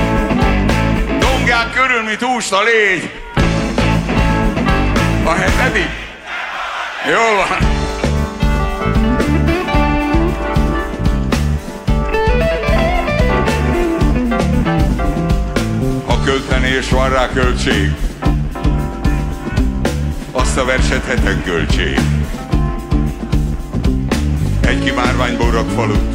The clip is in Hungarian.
Dongják körül, mint húst a légy. A hetedik? Jól van. és van rá költség. Azt a verset heten költség. Egy kimárvány borrak falut,